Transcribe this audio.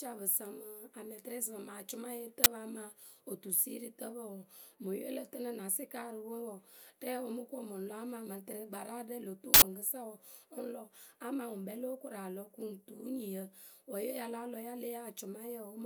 sa mǝ amaitresse pǝ sa mǝ acʊmayetǝpǝ amaa otusiiritǝpǝ wǝǝ mǝŋ ye lǝ tɨnɨ nä sɩka rǝ we wɔ ɖɛɛwǝ ŋ mɨ ko mǝ ŋ lɔ amaa mǝŋ tɨrɛ gbaraarǝ rɛ lo tuu ŋwǝ mɨŋkɨsa ŋ lɔ amaa ŋwǝ ŋkpɛ lóo koru a lɔ kɨ n tuu nyiyǝ wǝ́ ye ya láa lɔ wǝ́ ya lée yee acʊmayǝ wɔ ŋ